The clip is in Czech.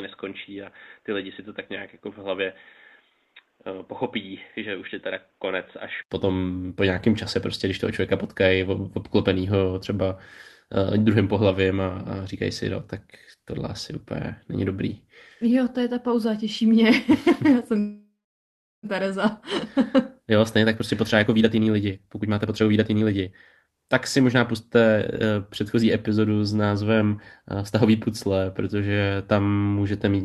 neskončí a ty lidi si to tak nějak jako v hlavě eh, pochopí, že už je teda konec až potom po nějakém čase prostě, když toho člověka potkají obklopenýho třeba eh, druhým pohlavím a, a říkají si, no, tak tohle asi úplně není dobrý. Jo, to je ta pauza, těší mě. Já jsem Tereza. jo, stejně tak prostě potřeba jako výdat jiný lidi. Pokud máte potřebu výdat jiný lidi, tak si možná puste eh, předchozí epizodu s názvem eh, Vztahový pucle, protože tam můžete mít